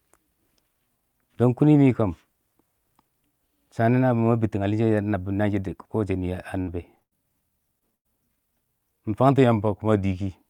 kʊnɪ mɪ kam, shanɪ nabɪyang ma bɪbtɪn shɪyɛ naan wɪ bɪ dəb kɔ wɛ shɛ nɪ a nab bɛ, mɪ fangtɔ Yamba kuma di kɪ